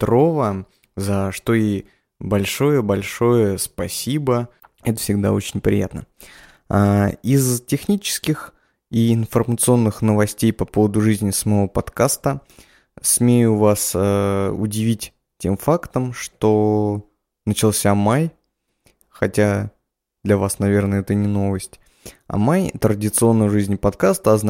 Петрова, за что и большое-большое спасибо. Это всегда очень приятно. А, из технических и информационных новостей по поводу жизни самого подкаста, смею вас э, удивить тем фактом, что начался май, хотя для вас, наверное, это не новость. А май традиционно в жизни подкаста